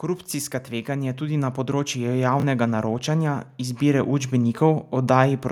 Korupcijska tveganja tudi na področju javnega naročanja, izbire učbenikov, oddaji